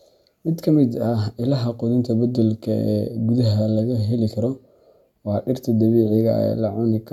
Mid ka mid ah ilaha quudinta beddelka ah ee gudaha laga heli karo waa dhirta dabiiciga ah ee la cuni